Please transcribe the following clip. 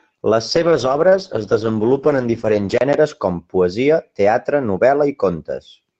Les seves obres es desenvolupen en diferents gèneres com poesia, teatre, novel·la i contes.